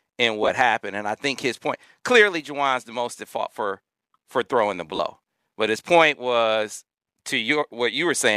in what happened." And I think his point clearly, Juwan's the most at fault for for throwing the blow, but his point was to your what you were saying,